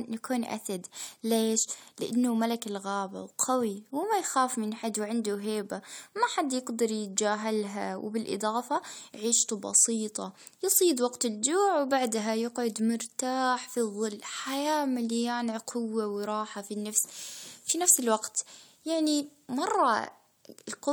نكون أسد اه على خاطر أنه هو ملك الغابة، اه وعنده القوة معناها والشموخ وكل الحيوانات في